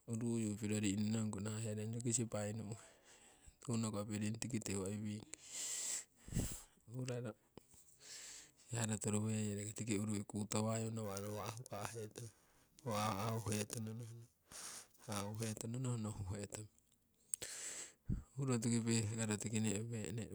uruyu piro rinonongku naha herong roki sipai nu'he toku nokopiring tikitiwo iwing. okuraro siharo turuweiyo roki tiki urui kutawayu nawa', nawa' huka'he tong nawa' hauhetono nohno hauhetono nohno huhetong. Huroo tiki pehkaro tiki ne'wee,